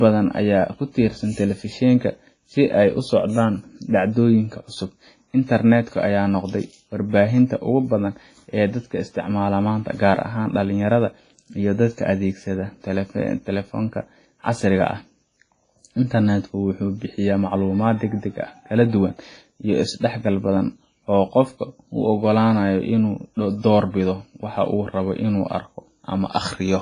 badan ayaa ku tiirsan telefishinka si ay ula socdaan dhacdooyinka cusub. Internet ka ayaa noqday warbaahinta ugu badan ee dadka isticmaalaan maanta, gaar ahaan dhalinyarada iyo dadka adeegsanaya taleefannada casriga ah. Internet ku wuxuu bixiyaa macluumaad degdeg ah, kala duwan, iyo isdhexgal badan oo qofka u oggolaanaya inuu doorbido waxa uu rabo inuu arko ama akhriyo.